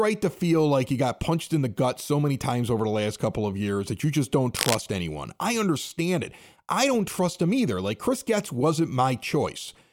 right to feel like you got punched in the gut so many times over the last couple of years that you just don't trust anyone. I understand it. I don't trust him either. Like Chris Getz wasn't my choice.